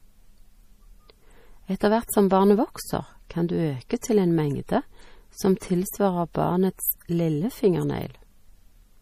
Etter hvert som barnet vokser, kan du øke til en mengde som tilsvarer barnets lillefingernegl.